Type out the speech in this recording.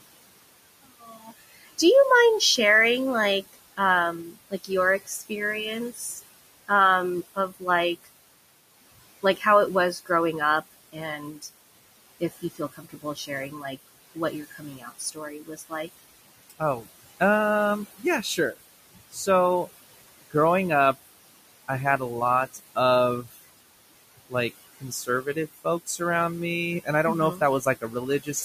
Do you mind sharing like um like your experience um of like like how it was growing up and if you feel comfortable sharing like what your coming out story was like? Oh, um yeah, sure. So growing up, I had a lot of like conservative folks around me and i don't mm-hmm. know if mm-hmm. that was like a religious